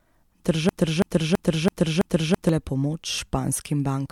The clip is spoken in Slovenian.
Države odobrile pomoč španskim bankam.